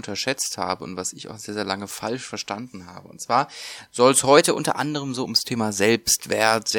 unterschätzt habe und was ich auch sehr, sehr lange falsch verstanden habe. Und zwar soll es heute unter anderem so ums Thema Selbstwert,